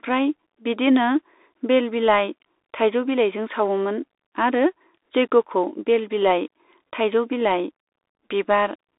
ओमफ्राय बिदिनो बेल बिलाइ, थाइजौ बिलाइजों सावोमोन आरो जग्यखौ बेल बिलाइ, थाइजौ बिलाइ, बिबार,